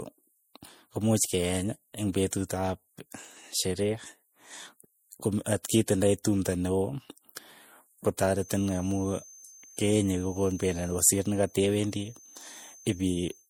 ko muuch ke eny eng' petut ap sheree ko at kitindoi tumto neeo, kotaretin amu keenye kokoon pendo kosiir nekatewendi ipi